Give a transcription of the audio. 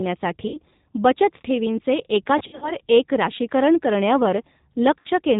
घालण्यासाठी, बचतठेवींचे एकाच्यावर एक राशीकरण करण्यावर लक्ष